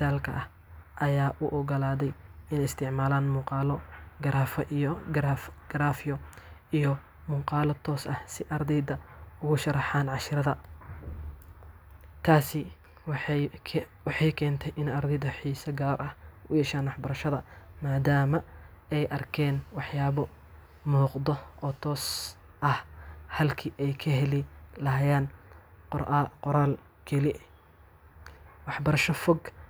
dhijitaalka ah ayaa u oggolaaday inay isticmaalaan muuqaallo, garaafyo, iyo muuqaallo toos ah si ay ardayda ugu sharxaan casharrada. Taasina waxay keentay in ardaydu xiise gaar ah u yeeshaan waxbarashada, maadaama ay arkaan waxyaabo muuqda oo toos ah halkii ay ka heli lahaayeen qoraal keli wax barasho fog.